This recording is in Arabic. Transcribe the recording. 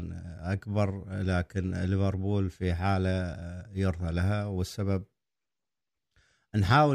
اكبر لكن ليفربول في حاله يرثى لها والسبب نحاول